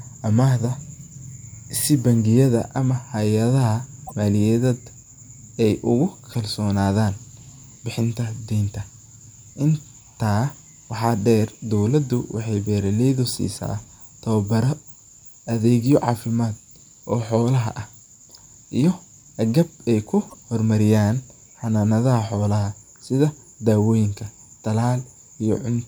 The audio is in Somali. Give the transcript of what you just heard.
amahda si bankiyada ama hayadaha maliyayad aay ugu kalsonadaan bixinta deenta, intaa waxaa deer dowladu waxeey beeraleyda siisa tababara adeegyo cafimaad oo xoolaha ah iyo aay ku hor mariyaan xoolaha sida daawoyiinka, talaalka iyo cunto